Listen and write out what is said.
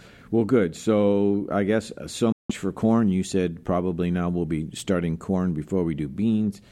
well, good. So I guess uh, so much for corn. You said probably now we'll be starting corn before we do beans.